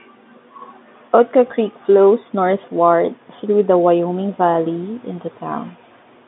Oatka Creek flows northward through the Wyoming Valley in the town.